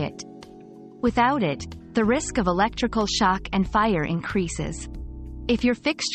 Without it, the risk of electrical shock and fire increases. If your fixture